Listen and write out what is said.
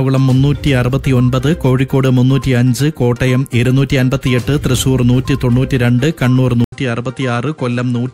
മുന്നൂറ്റി അറുപത്തി ഒൻപത് കോഴിക്കോട് മുന്നൂറ്റി അഞ്ച് കോട്ടയം ഇരുന്നൂറ്റി അൻപത്തിയെട്ട് തൃശൂർ നൂറ്റി തൊണ്ണൂറ്റി രണ്ട് കണ്ണൂർ നൂറ്റി അറുപത്തിയാറ് കൊല്ലം നൂറ്റി